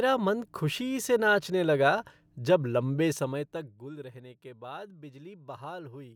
मन खुशी से नाचने लगा जब लंबे समय तक गुल रहने के बाद बिजली बहाल हुई।